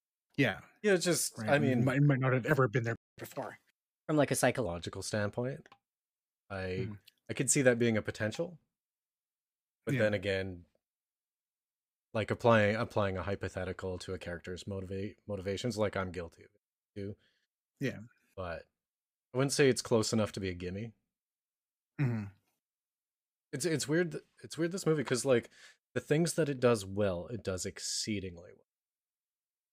Yeah, yeah. Just, right? I mean, it might, it might not have ever been there before from like a psychological standpoint. I mm. I could see that being a potential. But yeah. then again, like applying applying a hypothetical to a character's motivate motivations, like I'm guilty of it too. Yeah. But I wouldn't say it's close enough to be a gimme. Mm-hmm. It's it's weird. It's weird this movie because like the things that it does well, it does exceedingly well.